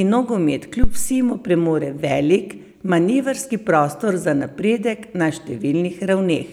nogomet kljub vsemu premore velik manevrski prostor za napredek na številnih ravneh.